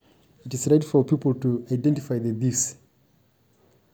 Kenare neyiolou ltung'ana ilpurisho